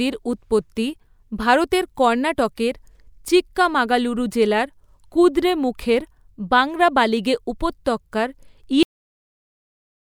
নদীর উৎপত্তি ভারতের কর্ণাটকের চিক্কামাগালুরু জেলার কুদ্রেমুখের বাংরাবালিগে উপত্যকার